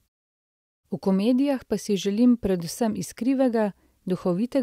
V komedijah pa si želim predvsem iskrivega, duhovitega